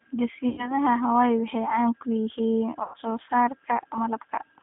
Jasiiradaha Hawai'i waxay caan ku yihiin soo saarka malabka.